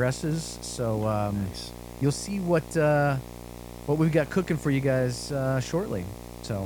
progresses. So um, nice. you'll see what uh, what we've got cooking for you guys uh, shortly. So